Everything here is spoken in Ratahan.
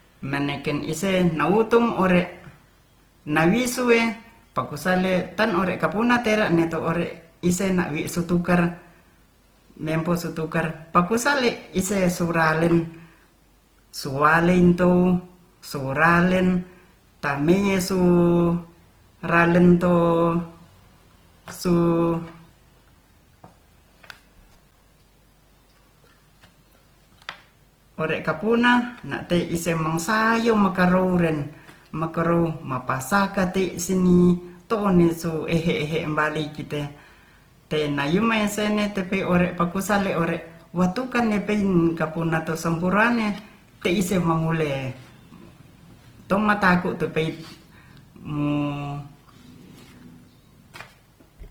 meneken isen nautung ore' nawisuwe pakusale'tan ore kapunatere neto ore' ese na'wi sutukar mempo sutukar pakusali ise sularen suwaleintou suralen tamisuralen tou su ore'kapuna na'tei ise mongsaimakarouren makarou mapasakati si'ni to'ni su ehehe mbalikite te'nayumaisene tepi ore pakusale ore' watukan nepein kapunato sompurane te'ise mangule tom mataku tupeit